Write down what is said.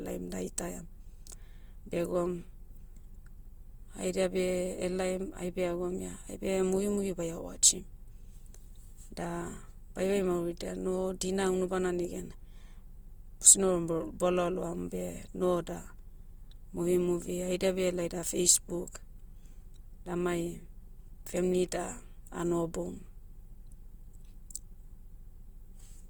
ahelaim daitaiam. Beh goum, haida beh, elaim, aibe ah gwaum ia, aibe muvimuvi baia watchim. Da, vaevae mauridia no, dina unubana negena, boloaloam beh, noh da, muvimuvi haida beh helai da facebook, damai, femli ida, anohoboum.